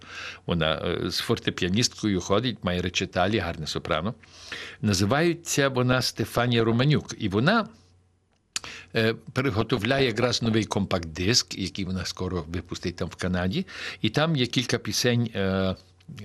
вона е, з фортепіаністкою ходить, має речиталі, гарне сопрано. Називається вона Стефанія Романюк. І вона. Е, приготовляє якраз новий компакт-диск, який вона скоро випустить там в Канаді. І там є кілька пісень,